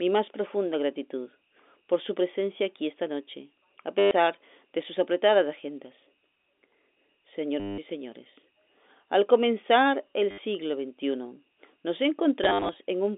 mi más profunda gratitud por su presencia aquí esta noche, a pesar de sus apretadas agendas. Señoras y señores, al comenzar el siglo XXI, nos encontramos en un